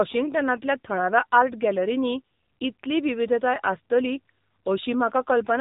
वॉशिंग्टनांतल्या थळाव्या आर्ट गॅलरींनी इतली विविधताय आसतली अशी म्हाका कल्पना